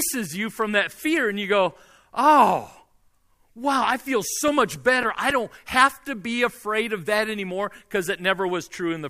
you from that fear, and you go, Oh, wow, I feel so much better. I don't have to be afraid of that anymore because it never was true in the